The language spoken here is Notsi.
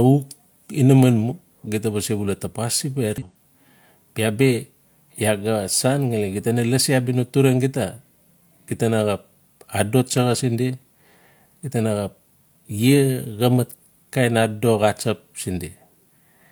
xuk inaman mu, gita ba sebula tapas simberi Bia bi iaa ga san ngali gita na lasi abia no turan gita, gita na xap adodo tsaxa sin di, gita na xap ie xa mat kain adodo xatsap sin di